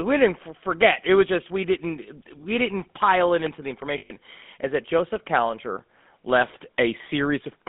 we didn't f- forget it was just we didn't we didn't pile it into the information is that joseph Kallinger left a series of